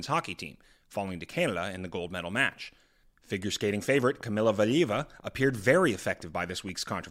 hockey team, falling to Canada in the gold medal match. Figure skating favorite Kamila Valieva appeared very effective by this week's